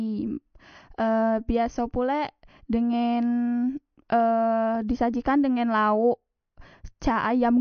hari e biaso pulek dengen e disajikan dengen laok cak ayam